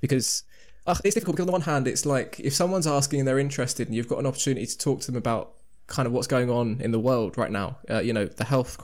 because Ugh, it's difficult because on the one hand, it's like if someone's asking and they're interested, and you've got an opportunity to talk to them about kind of what's going on in the world right now. Uh, you know, the health